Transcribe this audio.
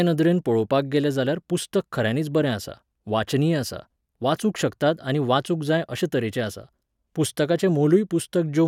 नदरेन पळोवपाक गेलें जाल्यार पुस्तक खऱ्यांनीच बरें आसा, वाचनीय आसा, वाचूंक शकतात आनी वाचूंक जाय अशें तरेचें आसा. पुस्तकाचें मोलूय पुस्तक ज्यो